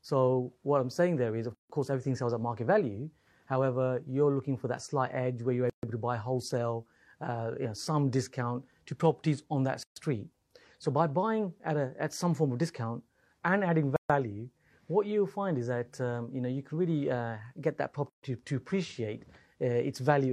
So, what I'm saying there is, of course, everything sells at market value. However, you're looking for that slight edge where you're able to buy wholesale, uh, you know, some discount to properties on that street. So, by buying at, a, at some form of discount and adding value, what you'll find is that um, you know you can really uh, get that property to appreciate uh, its value